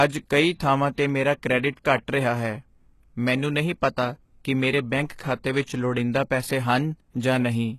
ਅੱਜ ਕਈ ਥਾਵਾਂ 'ਤੇ ਮੇਰਾ ਕਰੈਡਿਟ ਘਟ ਰਿਹਾ ਹੈ। ਮੈਨੂੰ ਨਹੀਂ ਪਤਾ ਕਿ ਮੇਰੇ ਬੈਂਕ ਖਾਤੇ ਵਿੱਚ ਲੋੜੀਂਦੇ ਪੈਸੇ ਹਨ ਜਾਂ ਨਹੀਂ।